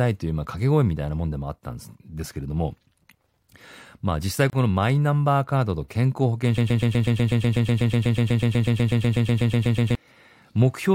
たいというまあ掛け声みたいなもんでもあったんですけれどもまあ、実際このマイナンバーカードと健康保険証目標